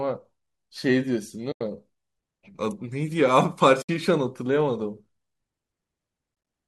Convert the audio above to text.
ama şey diyorsun değil mi? Adı neydi ya? Abi parçayı şu an hatırlayamadım.